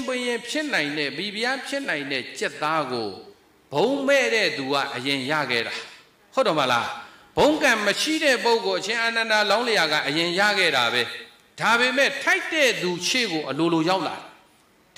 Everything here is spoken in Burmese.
ဘုရင်ဖြစ်နိုင်တဲ့မိဖုရားဖြစ်နိုင်တဲ့ကြက်သားကိုဘုံမဲ့တဲ့သူကအရင်ရခဲ့တာဟုတ်တော့မလားဘုံကံမရှိတဲ့ပုဂ္ဂိုလ်အရှင်အာနန္ဒာလောင်းလျာကအရင်ရခဲ့တာပဲဒါပေမဲ့ထိုက်တဲ့သူရှေ့ကို အလိုလိုရောက်လာတယ်